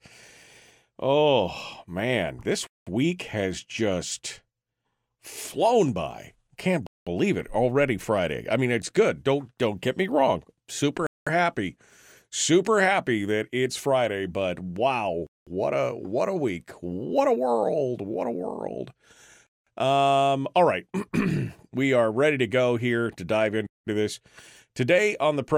Oh man, this week has just flown by. Can't believe it already Friday. I mean, it's good. Don't don't get me wrong. Super happy. Super happy that it's Friday, but wow, what a what a week. What a world. What a world. Um, all right. we are ready to go here to dive into this. Today on the